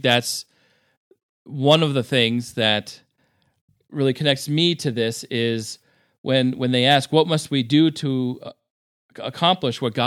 that's one of the things that really connects me to this is when when they ask what must we do to uh, accomplish what God